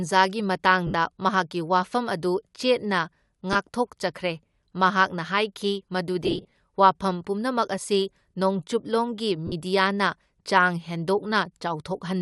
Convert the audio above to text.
ꯊꯨꯝꯖꯥꯒꯤ ꯃꯇꯥꯡꯗ ꯃꯍꯥꯛꯀꯤ ꯋꯥꯐꯝ ꯑꯗꯨ ꯆꯦꯠꯅ ꯉꯥꯛꯊꯣꯛꯆꯈ꯭ꯔꯦ, ꯃꯍꯥꯛꯅ ꯍꯥꯢꯈꯤ ꯃꯗꯨꯗꯤ ꯋꯥꯐꯝ ꯄꯨꯝꯅꯃꯛ ꯑꯁꯤ ꯅꯣꯡꯆꯨꯞꯂꯣꯝꯒꯤ ꯃꯤꯗꯤꯌꯥꯅ ꯆꯥꯡ ꯍꯦꯟꯗꯣꯛꯅ ꯆꯥꯥꯎꯊꯣꯛꯍꯟꯕꯅꯤ꯫